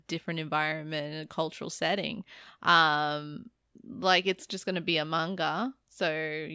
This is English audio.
different environment and cultural setting. Um like it's just going to be a manga, so